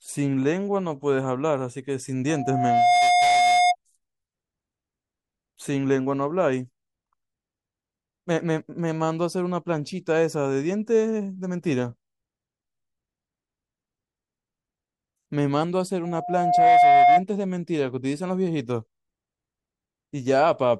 Sin lengua no puedes hablar, así que sin dientes, men, de calle. Sin lengua no habláis. Me, me, me mando a hacer una planchita esa de dientes de mentira. Me mando a hacer una plancha de esos de dientes de mentira que utilizan los viejitos. Y ya, papi.